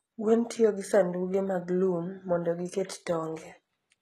gwen tiyo gi sanduge mag lum mondo giket tong'e.